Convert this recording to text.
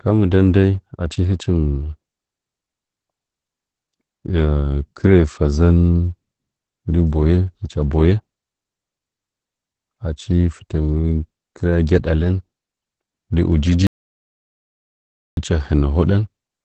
Ka mɨndən dəi achi hɨchim kɨrə fə zən ndɨ boyen hɨcha boye achi fɨtə mɨ kɨrya gyada lən di ujiujin hɨcha hənə hodən